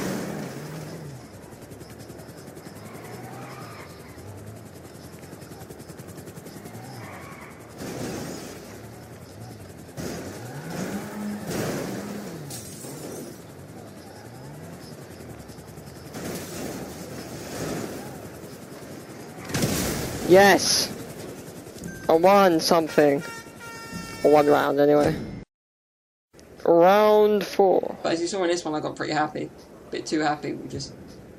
Yes! I won something. One round, anyway. Round four. But as you saw in this one, I got pretty happy. A bit too happy with just